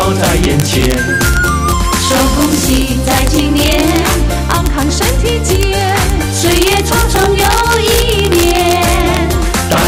好在眼前，说恭喜在今年安康身体健，岁月匆匆又一年。大